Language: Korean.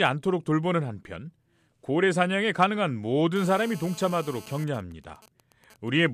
않도록 돌보는 한편 고래 사냥에 가능한 모든 사람이 동참하도록 격려합니다. 우리의